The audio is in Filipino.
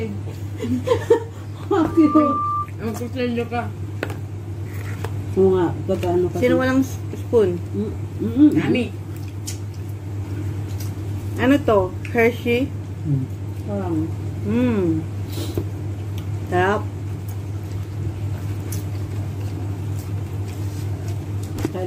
Cute. Ang kusendo ka. Oo nga, ano kasi. Sino walang spoon? Mm hmm, -mm. Nami. Ano to? Hershey? Mm. Parang. Mm. Sarap.